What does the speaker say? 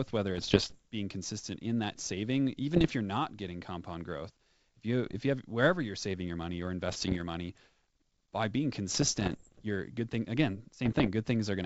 whether it's just being consistent in that saving, even if you're not getting compound growth, if you if you have wherever you're saving your money or investing your money, by being consistent, your good thing again, same thing, good things are going